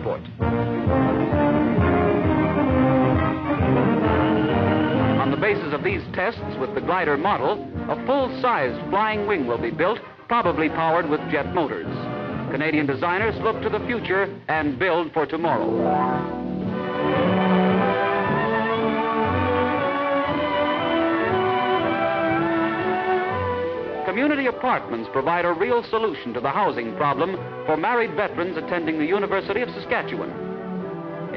On the basis of these tests with the glider model, a full-sized flying wing will be built, probably powered with jet motors. Canadian designers look to the future and build for tomorrow. apartments provide a real solution to the housing problem for married veterans attending the University of Saskatchewan.